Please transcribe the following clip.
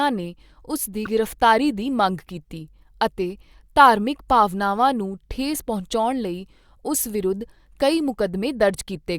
ਨੇ ਉਸ ਦੀ ਗ੍ਰਿਫਤਾਰੀ ਦੀ ਮੰਗ ਕੀਤੀ ਅਤੇ ਧਾਰਮਿਕ ਭਾਵਨਾਵਾਂ ਨੂੰ ਠੇਸ ਪਹੁੰਚਾਉਣ ਲਈ ਉਸ ਵਿਰੁੱਧ ਕਈ ਮੁਕੱਦਮੇ ਦਰਜ ਕੀਤੇ